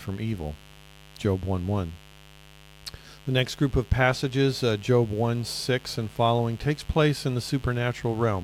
from evil. Job 1 1. The next group of passages, uh, Job 1 6 and following, takes place in the supernatural realm.